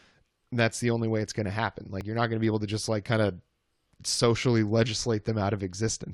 that's the only way it's going to happen. Like you're not going to be able to just like kind of socially legislate them out of existence.